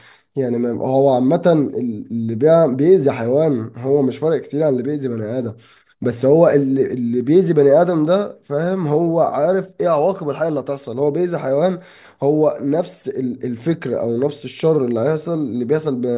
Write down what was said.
يعني ما هو عامة اللي بيع- بيأذي حيوان هو مش فارق كتير عن اللي بيأذي بني آدم بس هو اللي, اللي بيأذي بني آدم ده فاهم هو عارف ايه عواقب الحاجة اللي هتحصل هو بيأذي حيوان هو نفس ال- الفكر او نفس الشر اللي هيحصل اللي بيحصل لبني